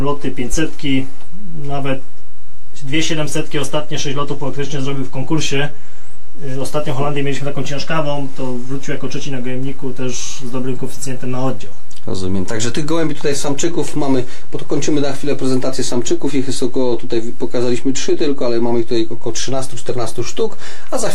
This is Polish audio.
loty 500, nawet Dwie 700 ostatnie 6 lotów praktycznie zrobił w konkursie. Y, ostatnio Holandię mieliśmy taką ciężkawą, to wrócił jako trzeci na gojemniku też z dobrym koeficjentem na oddział. Rozumiem. Także tych gołębi tutaj samczyków mamy, bo to kończymy na chwilę prezentację samczyków. Ich jest około, tutaj pokazaliśmy trzy tylko, ale mamy tutaj około 13-14 sztuk, a za